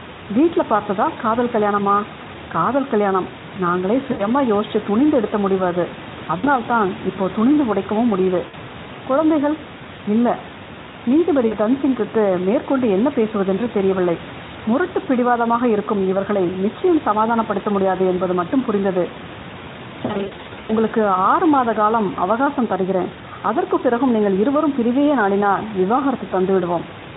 வீட்டில் பார்த்ததா காதல் கல்யாணமா காதல் கல்யாணம் நாங்களே சுயமாக யோசித்து துணிந்து எடுத்த முடிவு அது அதனால்தான் இப்போது துணிந்து உடைக்கவும் முடியுது குழந்தைகள் இல்லை நீதிபதி தன்சிங்குக்கு மேற்கொண்டு என்ன பேசுவதென்று தெரியவில்லை முரட்டு பிடிவாதமாக இருக்கும் இவர்களை நிச்சயம் சமாதானப்படுத்த முடியாது என்பது மட்டும் புரிந்தது சரி உங்களுக்கு ஆறு மாத காலம் அவகாசம் தருகிறேன் அதற்கு பிறகும் நீங்கள் இருவரும் பிரிவையே நாடினால் விவாகரத்து தந்துவிடுவோம்